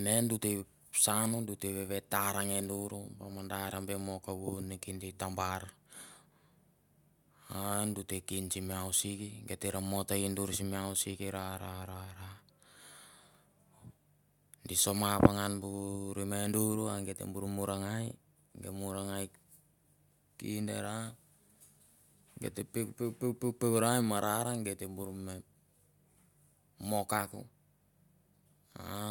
mene du te saun. do te ve tar ne dur. ba mandar be mo kavu neken i tambar. A du te kin sim ausik gei ter mo te gor simi ausik raa ra ra di somap ngan bu rima dur a gei te bor munangai gei murangai kinde ra et ta peuk peuk ra i marar a gei te bor me mo kakauk a.